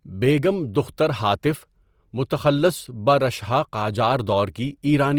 بیگم دختر ہاتف، متخلص به رَشحہ قاجار دور کی ایرانی